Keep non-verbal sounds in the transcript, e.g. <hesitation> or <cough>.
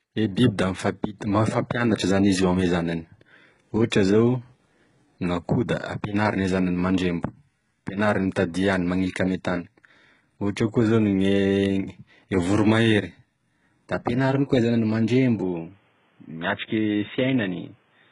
E biby da mifampit- ma- mifampianatry zany izy io ame zanany, ohatra zao gn'akoho da hampenariny e zanany mandrembo, ampianariky mitadia hagniny, magniliky ame tany, ohatra koa zao gne <hesitation> voromahery da hampenariny koa e zanany mandrembo, miatriky e fiainany,